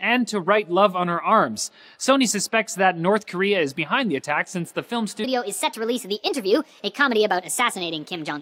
and To Write Love on Her Arms. Sony suspects that North Korea is behind the attack since the film studio is set to release The Interview, a comedy about assassinating Kim Jong